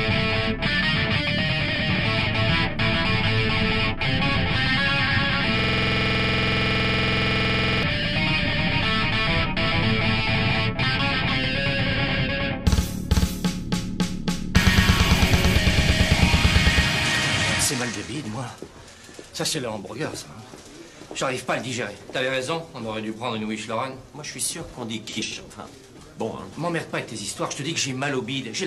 moi. Ça, c'est le hamburger, ça. Hein. J'arrive pas à le digérer. T'avais raison, on aurait dû prendre une Wish Lauren. Moi, je suis sûr qu'on dit quiche, enfin. Bon, hein. M'emmerde pas avec tes histoires, je te dis que j'ai mal au bide. J'ai